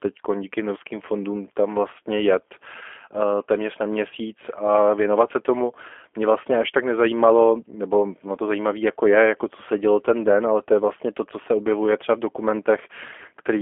teď díky norským fondům tam vlastně jet Eh, téměř na měsíc a věnovat se tomu. Mě vlastně až tak nezajímalo, nebo no to zajímavé jako je, jako co se dělo ten den, ale to je vlastně to, co se objevuje třeba v dokumentech, které